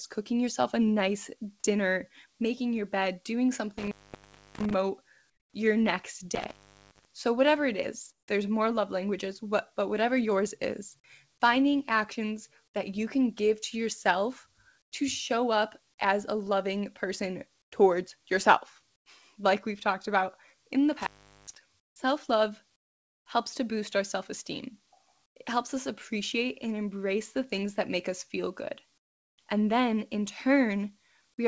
cooking yourself a nice dinner, making your bed, doing something promote your next So, whatever it is, there's more love languages, but whatever yours is, finding actions that you can give to yourself to show up as a loving person towards yourself, like we've talked about in the Self love helps to boost our self esteem. It helps us appreciate and embrace the things that make us feel good. And then, in turn, we